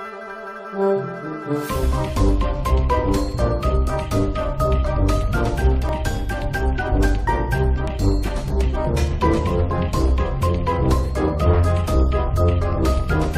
Música